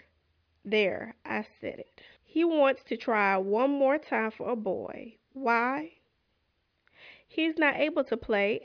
There, I said it. He wants to try one more time for a boy. Why? He's not able to play